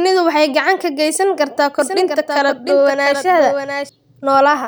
Shinnidu waxay gacan ka geysan kartaa kordhinta kala duwanaanshaha noolaha.